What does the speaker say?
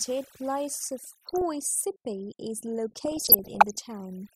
place of Poy Sippi is located in the town.